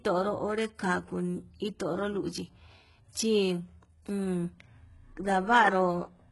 tonro onre kakuru itonró luchí uun ndavaru